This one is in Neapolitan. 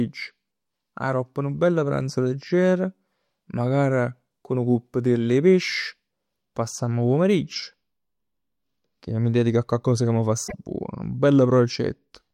Aropp nu bello pranzo legger. Magari cu nu cupptiell 'e pesc, passamm 'o pomeriggio, che mi dedico a coccos ca m' fa sta buon. Nu bell progetto.